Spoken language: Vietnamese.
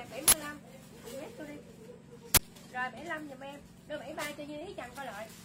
đẹp 75 mét tôi đi rồi 75 dùm em đưa 73 cho như ý chằn coi lại